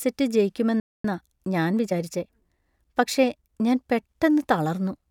Set ജയിക്കുമെന്നാ ഞാൻ വിചാരിച്ചെ , പക്ഷേ ഞാൻ പെട്ടന്ന് തളർന്നു.